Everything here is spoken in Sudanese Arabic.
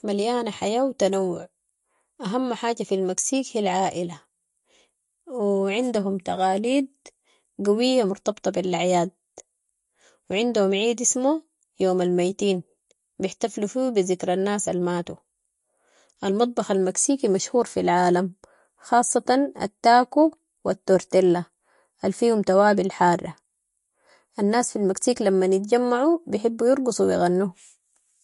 مليانة حياة و تنوع. اهم حاجة في المكسيك هي العائلة و عندهم تقاليد قوية مرتبطة بال اعياد و عندهم عيد اسمو يوم الميتين، بيحتفلوا فيهو بذكرى الناس الماتوا. المطبخ المكسيكي مشهور في العالم، خاصة التاكو و التورتيلا الفيهم توابل حارة. الناس في المكسيك لمن يتجمعوا بيحبوا يرقصوا ويغنوا.